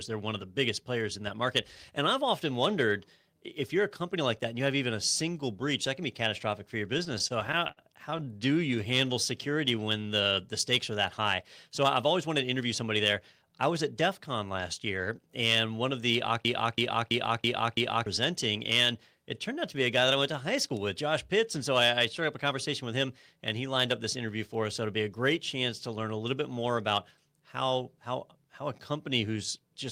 they're one of the biggest players in that market. And I've often wondered if you're a company like that and you have even a single breach, that can be catastrophic for your business. So how how do you handle security when the the stakes are that high? So I've always wanted to interview somebody there. I was at DEF CON last year, and one of the Okta presenting, and it turned out to be a guy that I went to high school with, Josh Pitts. And so I, I started up a conversation with him, and he lined up this interview for us. So it'll be a great chance to learn a little bit more about how how how a company who's just